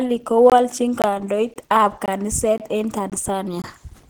Kowolchin kandoik ab kaniset eng Tanzania